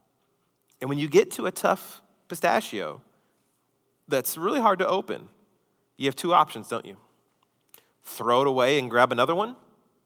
And when you get to a tough pistachio that's really hard to open, you have two options, don't you? Throw it away and grab another one,